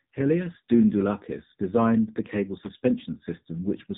Helias Doundoulakis designed the cable suspension system which was